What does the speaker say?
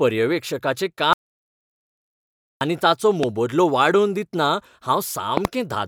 पर्यवेक्षकाचें काम आनी ताचो मोबदलो वाडोवन दितना हांव सामकें